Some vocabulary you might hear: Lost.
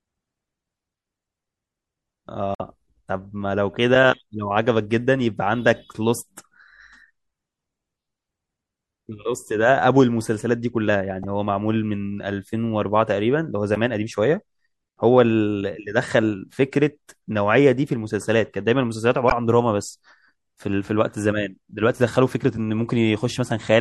آه طب ما لو كده لو عجبك جدا يبقى عندك لوست لوست ده أبو المسلسلات دي كلها يعني هو معمول من 2004 تقريبا اللي هو زمان قديم شوية هو ال- اللي دخل فكرة النوعية دي في المسلسلات كانت دايما المسلسلات عبارة عن دراما بس في ال... في الوقت زمان دلوقتي دخلوا فكرة إن ممكن يخش مثلا خيال